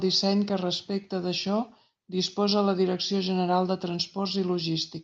disseny que respecte d'això dispose la Direcció General de Transports i Logística.